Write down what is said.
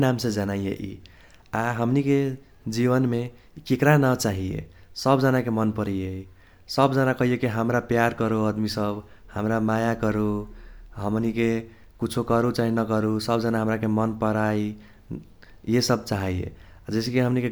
नामसे जनाइये यी। आ हमनिके जीवनमे केक्रा नचाहैये । सब जनाके मन परैये । सब जना कहैये की हम्रा प्यार करो आदमी सब, हम्रा माया करो, हमनिके कुछों करू चाहे नकरु सब जना हम्राके मन पराई, इहे सब चहैये। जैसेकी हमनिके